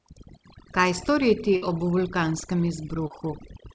Kaj storiti ob vulkanskem izbruhu?